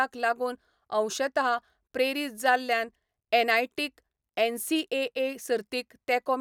लागून अंशतः प्रेरीत जाल्ल्यान एनआयटीक एनसीएए सर्तीक तेंको